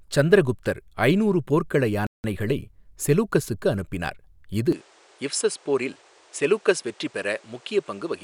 சந்திரகுப்தர் ஐநூறு போர்க்கள யானைகளை செலூக்கஸுக்கு அனுப்பினார், இது இப்சஸ் போரில் செலூக்கஸ் வெற்றி பெற முக்கியப் பங்கு வகித்தது.